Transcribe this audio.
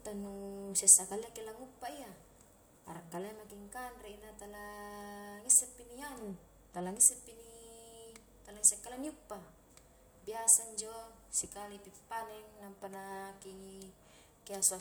utang nu sessa kaliaki languppa iya, akrak kalia maki kangrei na tala ngissepi ni anu tala ngissepi ni tala nisse kalia ni uppa, biasa injo sikali pi panen nampa na. ki